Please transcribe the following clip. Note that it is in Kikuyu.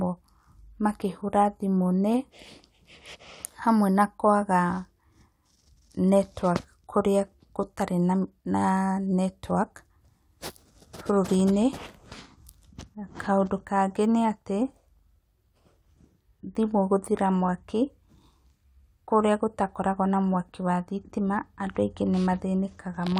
makĩhũra thimũ nĩ hamwe na kwaga netiwaki kũrĩa gũtarĩ na netiwaki bũrũrĩ-inĩ. Kaũndũ kangĩ nĩatĩ, thimũ gũthira mwaki, kũrĩa gũtakoragwo na mwaki wa thitima, andũ aingĩ nĩ mathĩnĩkaga